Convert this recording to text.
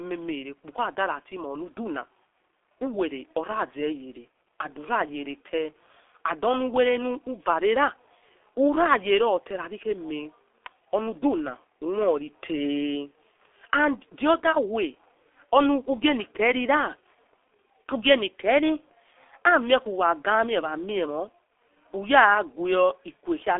merere kpo ukhada rati mo oludu ha ukhiaitel aud the other way ughe likecira khamie wanga a'amie wan mie mo uya ghywkokhai